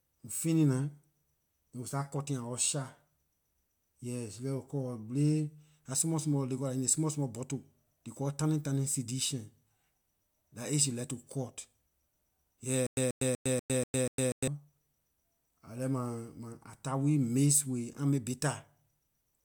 we fini nah we start cutting our shot, yeah, she like to cut her ley dah small small liquor dah in ley small small bottle ley call tiny tiny cdcian, dah it she like to cut. I like my atatwe mix with army bitter